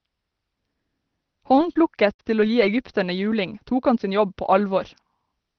Håndplukket til å gi egypterne juling, tok han sin jobb på alvor.